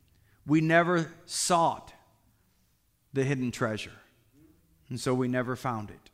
We never sought the hidden treasure, and so we never found it.